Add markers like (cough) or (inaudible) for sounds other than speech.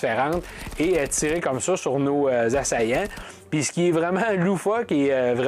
différentes et euh, tirer comme ça sur nos euh, assaillants. Puis ce qui est vraiment (laughs) loufoque et euh,